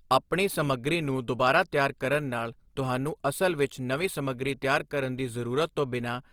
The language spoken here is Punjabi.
ਆਪਣੀ ਸਮੱਗਰੀ ਨੂੰ ਦੁਬਾਰਾ ਤਿਆਰ ਕਰਨ ਨਾਲ ਤੁਹਾਨੂੰ ਅਸਲ ਵਿੱਚ ਨਵੀਂ ਸਮੱਗਰੀ ਤਿਆਰ ਕਰਨ ਦੀ ਜ਼ਰੂਰਤ ਤੋਂ ਬਿਨਾਂ